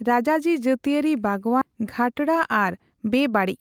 ᱨᱟᱡᱟᱡᱤ ᱡᱟ.ᱛᱤᱭᱟ.ᱨᱤ ᱵᱟᱜᱟᱱ ᱜᱷᱟᱴᱬᱟ ᱟᱨ ᱵᱮ ᱵᱟᱲᱤᱡ